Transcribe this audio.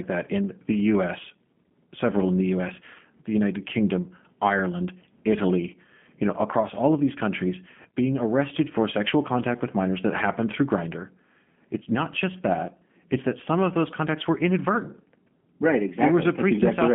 that in the U.S., several in the U.S., the United Kingdom, Ireland, Italy, you know, across all of these countries, being arrested for sexual contact with minors that happened through Grindr. It's not just that; it's that some of those contacts were inadvertent. Right, exactly. There was a priest exactly in South right.